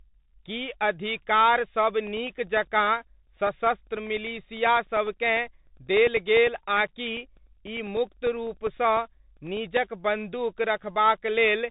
की अधिकारसब नीक जकाँ सशस्त्र मिलिशियासबकेँ देल गेल आकि ई मुक्त रूपसँ निजक बन्दूक रखबाक लेल